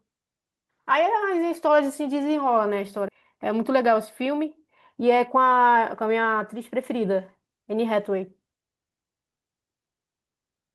Aí as histórias se desenrolam, né, a história. É muito legal esse filme e é com a com a minha atriz preferida, Anne Hathaway.